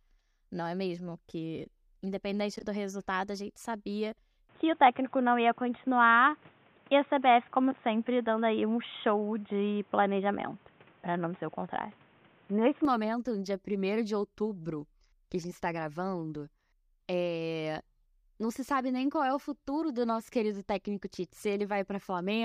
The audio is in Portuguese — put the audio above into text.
não é mesmo? Que independente do resultado, a gente sabia que o técnico não ia continuar e a CBF, como sempre, dando aí um show de planejamento, para não dizer o contrário. Nesse momento, no dia 1 de outubro, que a gente está gravando, é... não se sabe nem qual é o futuro do nosso querido técnico Tite. Se ele vai para Flamengo,